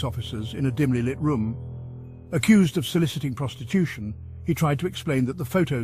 officers in a dimly lit room. Accused of soliciting prostitution, he tried to explain that the photos